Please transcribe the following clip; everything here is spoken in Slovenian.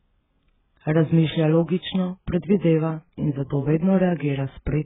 Razmišlja logično, predvideva in zato vedno reagira spretno